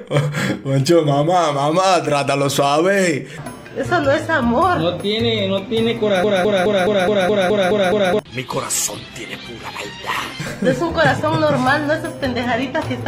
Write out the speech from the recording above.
Mancho, mamá, mamá, trátalo suave. Eso no es amor. No tiene, no tiene corazón Mi corazón tiene pura maldad. Es un corazón normal, no esas pendejaditas que estás